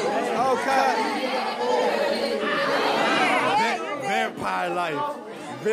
Okay. Vampire life.